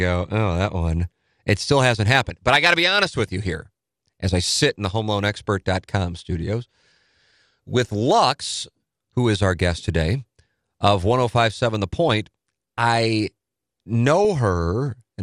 go, oh, that one. It still hasn't happened. But I got to be honest with you here as I sit in the homeloanexpert.com studios with Lux, who is our guest today of 1057 The Point. I know her, and